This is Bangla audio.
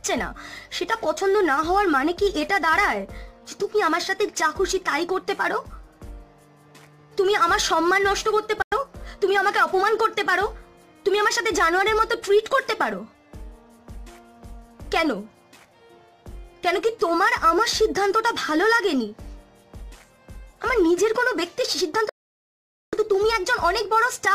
না সেটা পছন্দ না হওয়ার মানে কি এটা দাঁড়ায় তুমি আমার সাথে যা খুশি তাই করতে পারো তুমি আমার সম্মান নষ্ট করতে পারো তুমি আমাকে অপমান করতে পারো তুমি আমার সাথে জানোয়ারের মতো ট্রিট করতে পারো কেন কেন কি তোমার আমার সিদ্ধান্তটা ভালো লাগেনি আমার নিজের কোনো ব্যক্তির সিদ্ধান্ত যেহেতু তুমি একজন অনেক বড় স্টার